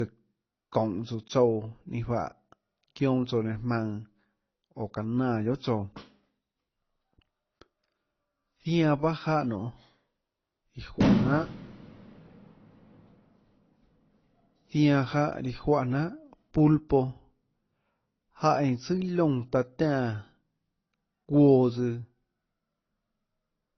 Tsøã çounhå tsøã tsouã ninâ juáhã guionâ tsouã nainhå jmaønã oã çaâ nánã guiohà tsouã, zianã paâ jáhã nonê, iã juáhã jnanhà zianã jáhã riã juáhã jnanhà pulpo, jáhã éinã tsùà liónã taã tiánã çuoã tsøã,